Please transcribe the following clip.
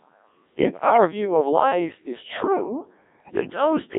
if our view of life is true, then those